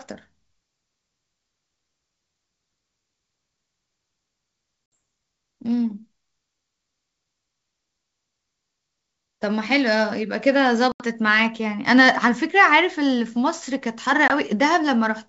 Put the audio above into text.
اكتر امم طب ما حلو اه يبقى كده ظبطت معاك يعني انا على فكرة عارف اللي في مصر كانت حر قوي دهب لما رحتها